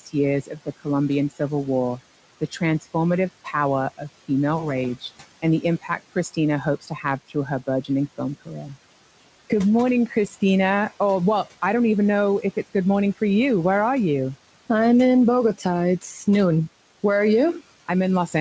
years of the Colombian Civil War, the transformative power of female rage, and the impact Cristina hopes to have through her burgeoning film career. Good morning, Cristina. Or, oh, well, I don't even know if it's good morning for you. Where are you? I'm in Bogota. It's noon. Where are you? I'm in Los